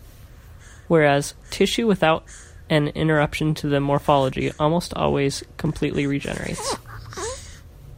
Whereas, tissue without an interruption to the morphology almost always completely regenerates.